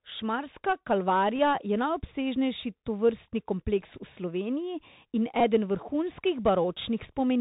Šmarska kalvarija je najobsežnejši tovrstni kompleks v Sloveniji in eden vrhunskih baročnih